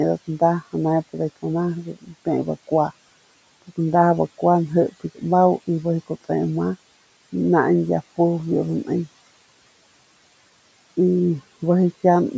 tedat nda nep de kuna bakua y njip gamau y naañ bijiy ya pu biu daneng bijiy kiaung